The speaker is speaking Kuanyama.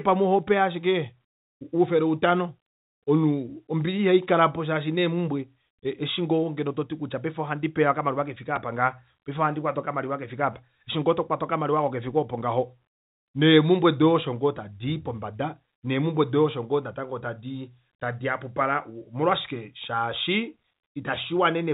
pwamwe oho pay ashike oufele uli utano ombili ihaikalapo shaashi neembumbwe eshi ngoo ngeno toti kutya paife ohandipeya okamaliwa kefika aapa ngaha paife ohandikwata okamaliwa kefike aapa eshi ngoo tokwata okamaliwa kefike oopo ngaho neemumbwe doye osho ngoo tadii pombada nemumbwe doye natango osho ngoo tadi tadi hapupala omolwashike shaashi ita shiwanene